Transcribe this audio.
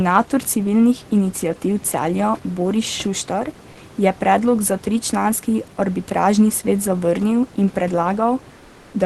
Koordinator Civilnih iniciativ Celja Boris Šuštar je predlog za tričlanski arbitražni svet zavrnil in predlagal, da